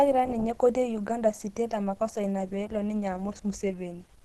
ninye koti e Uganda Sitela mokosa ina peelo ninye amor Museveni